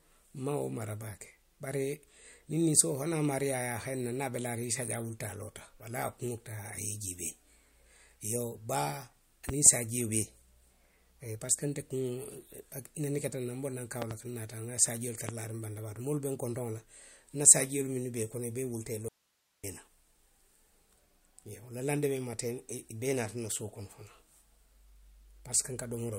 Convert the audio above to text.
nmaŋ wo mara baake. Bari niŋ ninsoo fanaŋ maario a ye a hayinaŋ niŋ a be laariŋ i se a je wulita a loota, walla a ye a kuŋo taa a ye i jiibee. Iyoo baa aniŋ saajio bee, parisiko nte kuŋo, a nene keta na le nbonaŋ kawulaka nnaata nŋa saajiolu tara laariŋ bantabaa to, moolu be nkontoŋo la. nna saajiolu minnu be i kono, i bee wulita i njiibeenaŋ. Iyoo, le landemee mateŋ, i, i bee naata nna suo kono faanaŋ. parisiko n ka domooroo